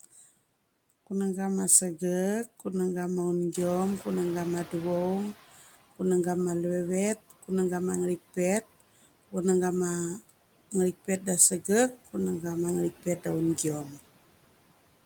Kunegga ma segek kunegga maungiom kunegga ma duvaung kunegga ma levavet kunegga ma ngthik pet kunegga ma ngthik pet da segek kunegga ma ngathik pet da aungiom.